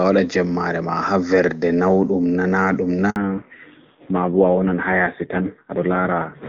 a waɗa jemmare ha veerɗe nauɗum nana ɗum naa maaɓo a wonan ha yaasi tan aɗo laara